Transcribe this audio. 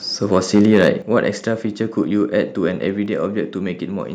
so for silly right what extra feature could you add to an everyday object to make it more